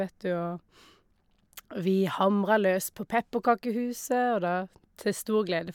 vet du, og vi hamra løs på pepperkakehuset, og da til stor glede